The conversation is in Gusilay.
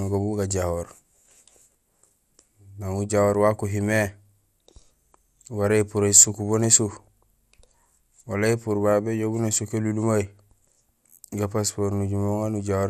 go bujahoor. Nang ujahoor wakuhimé, wara épur ésuk bun ésuk wala épur babé béjoow bu nésuk élunlumay, gapasupoor nujumé uŋaar